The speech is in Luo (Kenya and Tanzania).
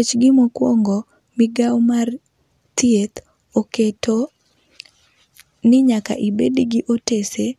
gi ma okuongo, migao mar thieth oketo ni nyaka ibed gi otese